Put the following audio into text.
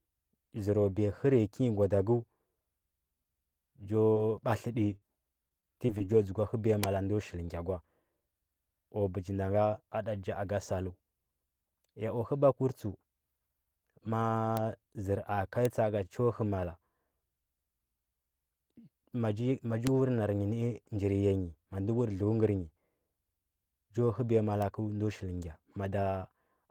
zər kwa biya herəya kinyi gwadakə cho batlit tə təvi cho njugwa həbiya mala ndo shili gia kwa ku bəji nda nga a da tə cha aka sal ya əngə həbakur tsdu ma zər a kai tsa. aka cho hə mala ma cha ulur nar nyi nə njir yayi ya nge nda dləkə nyi cho həbiya malakəu ndo shili gia mada